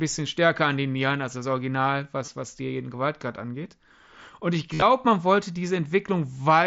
bisschen stärker an den Nieren als das Original, was, was dir jeden Gewaltgrad angeht. Und ich glaube, man wollte diese Entwicklung weiter